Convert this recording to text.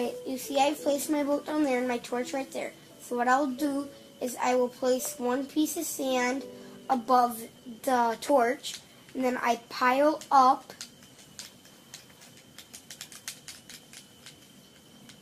I, you see, I placed my boat down there and my torch right there. So what I'll do is I will place one piece of sand above the torch, and then I pile up